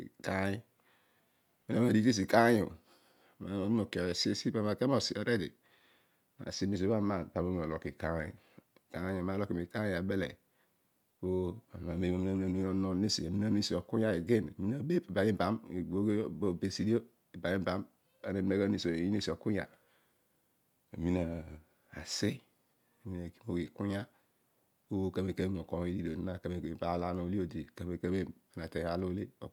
ikaayi then ami na amam ikaiyo. ami na tu mo osi esibha. ami nasi aman. pami oloki ikaiy ami na loki mikaiy obho abele. pami omin onoon onon esi again olo ikunya. ogbogh yo ibam ibam. esi ikunya asi ikunya pokamem kamem okoiy osibhio zina kamem kamem pana aar lole odi kamem kamem pana ateiy aar lole.